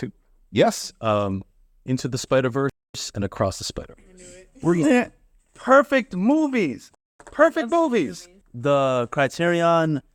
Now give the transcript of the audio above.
two? Yes. Um, Into the Spider Verse and Across the Spider Verse. We're perfect movies. Perfect movies. The Criterion